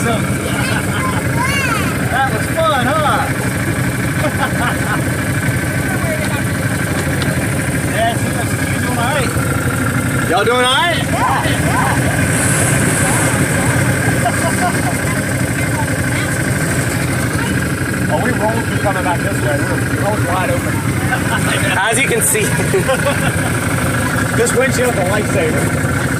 something. that was fun, huh? yeah, see, that's you doing alright. Y'all doing alright? Yeah. Oh, we rolled through coming back this way. We are rolled wide open. As you can see. this windshield's a lifesaver.